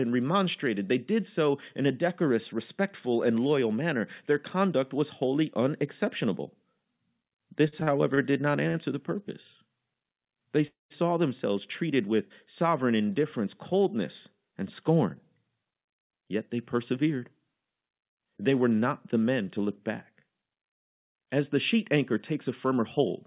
and remonstrated. They did so in a decorous, respectful, and loyal manner. Their conduct was wholly unexceptionable. This, however, did not answer the purpose. They saw themselves treated with sovereign indifference, coldness, and scorn. Yet they persevered. They were not the men to look back. As the sheet anchor takes a firmer hold